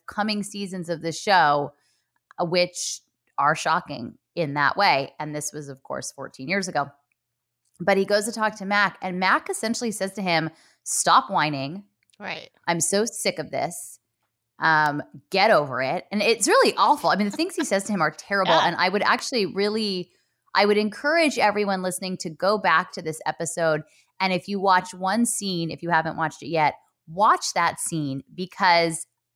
coming seasons of the show uh, which are shocking in that way. And this was, of course, 14 years ago. But he goes to talk to Mac, and Mac essentially says to him, Stop whining. Right. I'm so sick of this um, get over it. And it's really awful. I mean, the things he says to him are terrible. Yeah. And I would actually really, I would encourage everyone listening to go back to this episode. And if you watch one scene, if you haven't watched it yet, watch that scene because